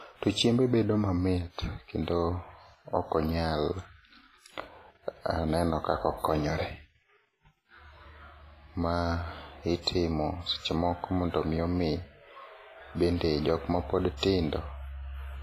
to chiembe bedo mamit, kendo okonyal neno kako okonyore. Ma itimo sechemoko mondo omi omi bende jokmapod tindo